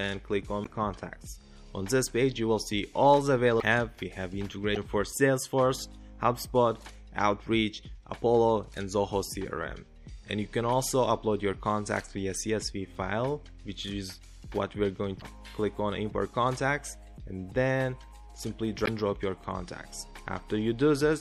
then click on Contacts. On this page, you will see all the available have. We have integration for Salesforce, HubSpot, Outreach, Apollo, and Zoho CRM and you can also upload your contacts via CSV file which is what we're going Click on import contacts and then simply drag and drop your contacts. After you do this,